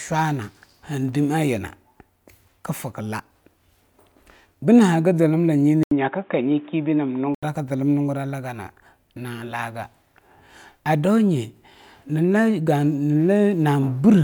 han dm ayina kfkla bna haga zlmlanye nnyakkanye kibei nam nunguraka gana nalaga adawinye nla ga'a nla na'a bre